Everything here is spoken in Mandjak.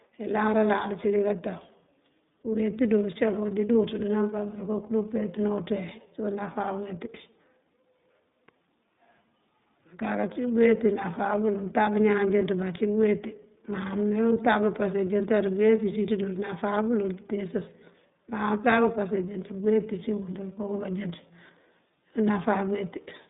Elaralar acíri kato, këëweeti dël ucak dúuţ mëëyá mbá këëndúna káankur puweetënawu unţaya cíwun náfá búuweet. Këënká kanţíij búuweet náfá bël, untab ñaan jëënţ bá, ací búuweeti. Ma mëëwín untab pase jëënţaţ búuweeti cíiţ dël. Náfá bël tíisës, ma untab pase jëënţ búuweeti cíibúun dël koon banjëënt. Cun náfá búuweeti.